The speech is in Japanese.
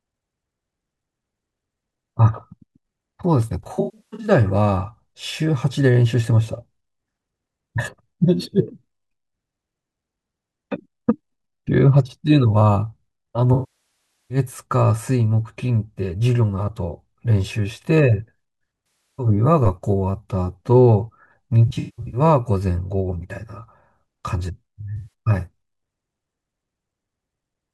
あ、そうですね。高校時代は週8で練習してました。18っていうのは、あ月、火、水、木、金って授業の後練習して、日は学校終わった後、日曜日は午前午後みたいな感じですね。はい。